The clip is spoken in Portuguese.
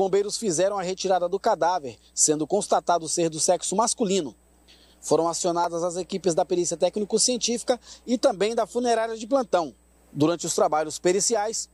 bombeiros fizeram a retirada do cadáver, sendo constatado ser do sexo masculino. Foram acionadas as equipes da perícia técnico-científica e também da funerária de plantão. Durante os trabalhos periciais,